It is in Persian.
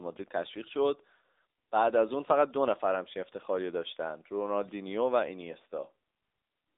مادرید تشویق شد بعد از اون فقط دو نفر همچین افتخاری داشتن رونالدینیو و اینیستا